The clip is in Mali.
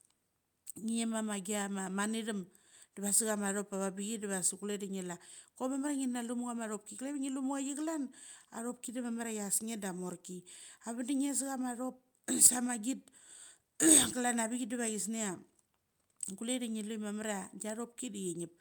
ngagieni chia ma mathngeiem dava sa chamai athop avangbichia deva sok kule de ngile, koimamar chia nga lumu chama thopki ngelu machgi klan, athopki de mamar chia chias nge da morki avedem nge sa ma athop sama git klan avichia deva kule de ngelu mamr chia chathopki de chenep.